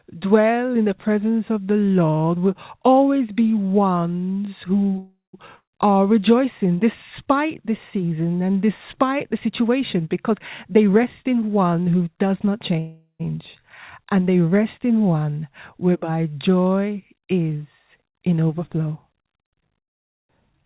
dwell in the presence of the Lord, will always be ones who are rejoicing despite the season and despite the situation because they rest in one who does not change and they rest in one whereby joy is in overflow.